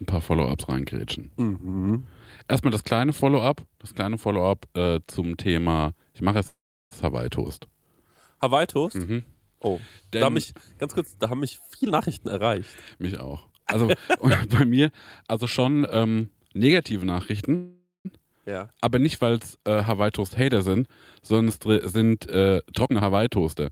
ein paar Follow-ups reingrätschen. Mhm. Erstmal das kleine Follow-up, das kleine Follow-up äh, zum Thema, ich mache jetzt Hawaii-Toast. Hawaii-Toast? Mhm. Oh, Denn, da haben mich, ganz kurz, da haben mich viele Nachrichten erreicht. Mich auch. Also bei mir, also schon ähm, negative Nachrichten. Ja. Aber nicht, weil es äh, Hawaii-Toast-Hater sind, sondern es sind äh, trockene Hawaii-Toaster.